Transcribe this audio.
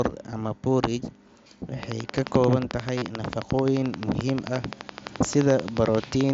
ama porridge, waxay ka kooban tahay nafaqooyin muhiim ah sida borotiin,